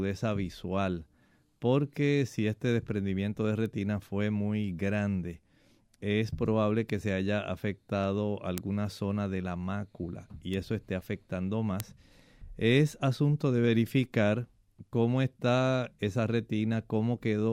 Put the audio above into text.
agudeza visual, porque si este desprendimiento de retina fue muy grande, es probable que se haya afectado alguna zona de la mácula y eso esté afectando más. Es asunto de verificar cómo está esa retina, cómo quedó